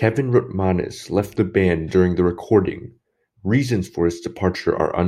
Kevin Rutmanis left the band during the recording; reasons for his departure are